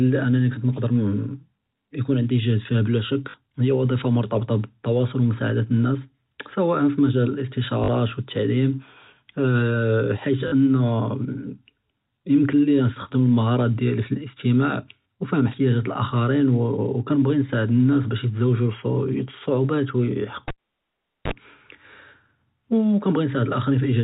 בִּלִי אָנָא לִי כּוֹנְת נְקַדֵּר יְכוֹן עֲנְדִי גֶ'הְד פִיהּ בְּלַא שַק, הִי הַוְצִיפָה מֻרְתַבְטַה בְּתִתְוַאסַל וּמְסַעְדַת נָאס, סְוָא פִי מַג'אַל הַאִסְתִישְרַאת וְתַעְלִים חַיִת אַנְת יְכֹל לִיָּא אִסְתִעְמָל מְהַארַתִי פִי הַאִסְתִמַע וּפְהַם אֶחְתְיַאגַאת הָאַחַרִין, וּכַנְבְּגִי נְסַעְד נָאס בַּאש יִתְזַוְּגוּ הַצְעוּבּוּת וְיְחִיקּוּ וּכַנְבְּגִי נְסַעְד הָאַחַרִין פִי אִיגְ'אד